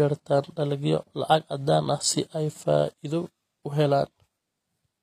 beertaan dalagyo lacag caddaan ah si ay faa'iido u helaan.